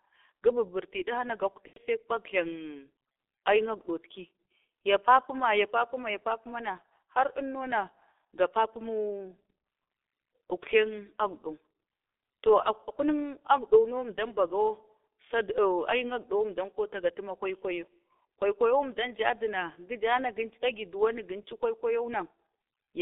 gi birbirtid ɗaha na, gatte fic ɓakjlan ayangəkɗotki, ya papuma, ya papuma, ya papuma na, har ənno na ga papuma, ukolang əkɗong to akunung əkdong non əmdan bagow sada, ayak, əkdon no əmda kotatu man kokwayo, kwaikwayu, əmdan ja na gi ja na agido wani ginen, kwaikwayo na